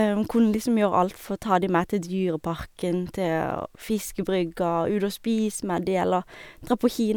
En kunne lissom gjøre alt fra å ta de med til Dyreparken, til å fiskebrygga, ut og spise med de, eller dra på kino